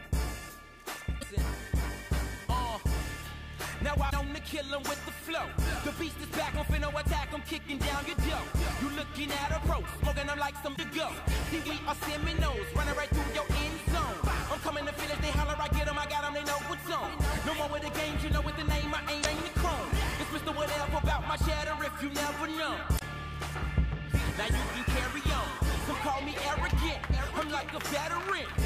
Listen. Uh. Now I've on to kill 'em with the flow. The beast is back, I'm finna attack, I'm kicking down your dough. You looking at a pro, smoking 'em like some indigo. See, we are Seminoles, running right through your end zone. I'm coming to finish, they holler, I get 'em, I got 'em, they know what's on. No more with the games, you know what the name, I aim bang the chrome. It's Mr. Whatever about my shadow life, you never know. Now you can carry on. So call me arrogant. I'm like a veteran.